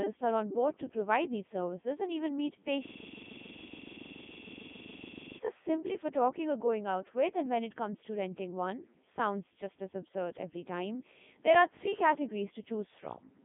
are on board to provide these services and even meet patients are simply for talking or going out with, and when it comes to renting one, sounds just as absurd every time. There are three categories to choose from